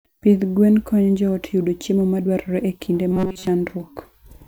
Pidh gwen konyo joot yudo chiemo madwarore e kinde mag chandruok.